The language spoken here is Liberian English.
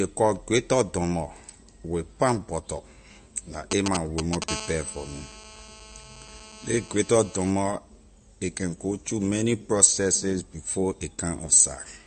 ley call gritter dumboy with palm butter la a my woman prepare for me ley gritter dumboy a go through many processes before a come outside